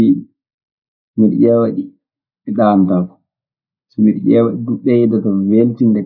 ɗii, so miɗe ƴeewa ɗi mi ɗaanotaako. So miɗe ƴeewa ɗi, ɗun ɓeydoto weltinde